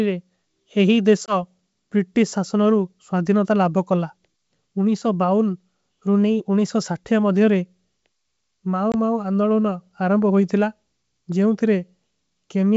ଏହୀ ଦେଶ। ବ୍ରିଟିଶ ସାସନୋରୋ ସ୍ଵାଧିନତା ଲାବଗ କରଲା ରୁନୀ ମେଂ ମାଵ ମାଵ। ଅଂଧରନ ଆରଂବ ହୋ ଥିଲା ଜୈଂଧିରେ କେନିଯାରୋ